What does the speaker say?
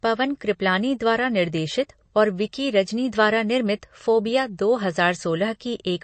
पवन क्रिपलानी द्वारा निर्देशित और विकी रजनी द्वारा निर्मित फोबिया दो हजार सोलह की एक